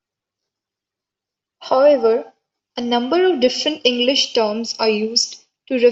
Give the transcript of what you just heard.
However, a number of different English terms are used to